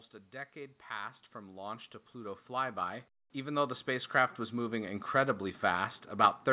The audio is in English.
a decade passed from launch to Pluto flyby, even though the spacecraft was moving incredibly fast, about